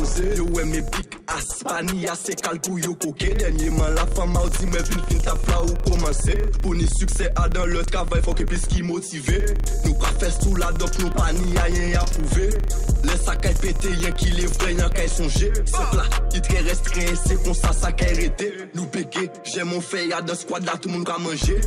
osé. Yo, ouais, mes big ass, pani assez calcou, yo, coqué. Dernièrement, la femme m'a dit, mais v'une fin ta fla ou commencer. Pour ni succès à dans le travail, faut que puisse qui motivé. Nous qu'a fait sous la doc, nous pas ni a rien à prouver. Le caille pété, y'a qu'il est vrai, y'a qu'à songer. Ce plat, il très restreint, c'est qu'on ça ça sakay arrêté. Nous péquer, j'ai mon fait, y'a deux squad là, tout le monde va manger.